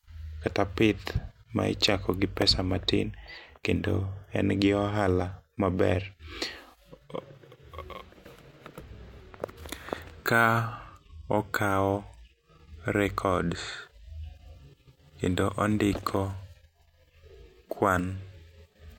kata pith ma ichako gi pesa matin kendo en gi ohala maber . Ka okawo records kendo ondiko kwan